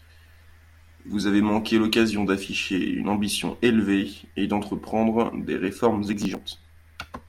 Vous avez manqué l’occasion d’afficher une ambition élevée et d’entreprendre des réformes exigeantes.